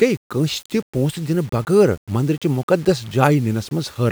گٔیہِ کٲنٛسہ تہِ پونٛسہٕ دنہٕ بغٲر مندر چِہ مقدس جایِہ نِنس پٮ۪ٹھ